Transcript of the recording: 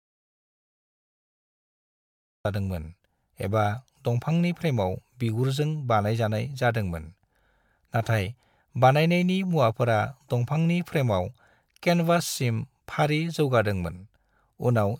दानख'जादोंमोन एबा दंफांनि फ्रेमाव बिगुरजों बानायजानाय जादोंमोन, नाथाय बानायनायनि मुवाफोरा दंफांनि फ्रेमाव केनवाससिम फारि जौगादोंमोन, उनाव